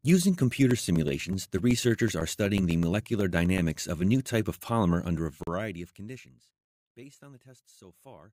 Using computer simulations, the researchers are studying the molecular dynamics of a new type of polymer under a variety of conditions. Based on the tests so far,